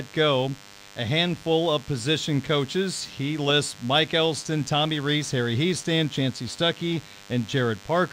go a handful of position coaches. He lists Mike Elston, Tommy Rees, Harry Hiestand, Chansi Stuckey, and Jared Parker.